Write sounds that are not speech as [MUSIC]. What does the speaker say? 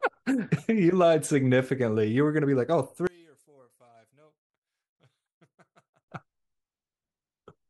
You lied significantly. You were going to be like, oh, three or four or five. Nope. [LAUGHS]